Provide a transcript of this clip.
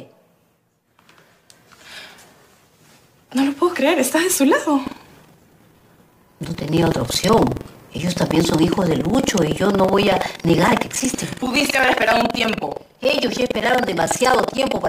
No lo puedo creer, estás de su lado. No tenía otra opción. Ellos también son hijos de Lucho y yo no voy a negar que existen. Pudiste haber esperado un tiempo. Ellos ya esperaron demasiado tiempo